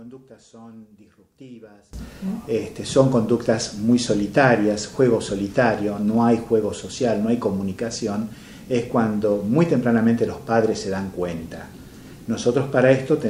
conductas son disruptivas, este, son conductas muy solitarias, juego solitario, no hay juego social, no hay comunicación, es cuando muy tempranamente los padres se dan cuenta. Nosotros para esto